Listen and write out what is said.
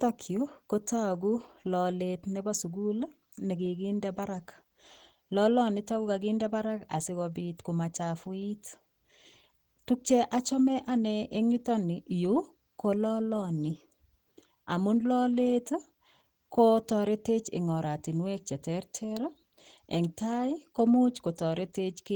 yutokyu kotogu lolet nebo sugul nekikinde barak. lolonitok ko kakinde barak asikobit komachafuit. Tukche achame ane eng yutayu ko loloni , amun lolet kotoretech eng oratinwek , eng tai komuch kotoretech